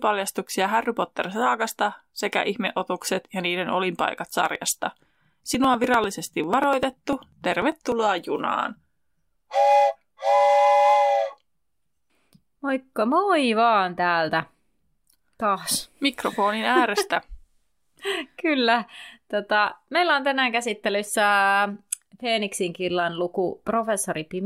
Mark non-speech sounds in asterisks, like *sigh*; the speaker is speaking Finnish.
juonipaljastuksia Harry Potter-saakasta sekä ihmeotukset ja niiden olinpaikat sarjasta – Sinua on virallisesti varoitettu. Tervetuloa junaan. Moikka moi vaan täältä. Taas. Mikrofonin äärestä. *laughs* Kyllä. Tota, meillä on tänään käsittelyssä Phoenixin killan luku professori